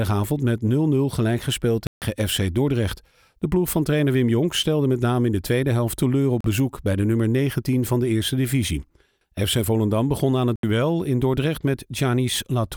vrijdagavond met 0-0 gelijk gespeeld tegen FC Dordrecht. De ploeg van trainer Wim Jonk stelde met name in de tweede helft teleur op bezoek bij de nummer 19 van de eerste divisie. FC Volendam begon aan het duel in Dordrecht met Janis